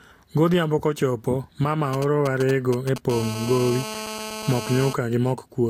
Godhiambo kochopo , mama oro wa rego e pong' gowi mok nyuka gi mok kwon